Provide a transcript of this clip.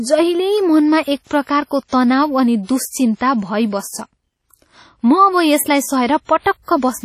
जहिल्यै मनमा एक प्रकारको तनाउ अनि दुश्चिन्ता भइबस्छ। म अब यसलाई सहेर पटक्क बस्न